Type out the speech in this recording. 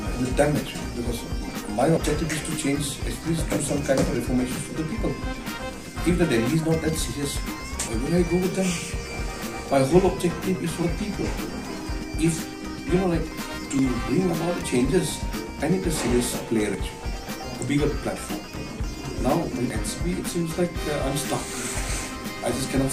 the damage because my objective is to change, at least do some kind of reformation for the people. If the Delhi is not that serious, why would I go with them? My whole objective is for the people. If, you know, like, to bring about changes, I need a serious player, a bigger platform. Now, with NCP, it seems like uh, I'm stuck. I just cannot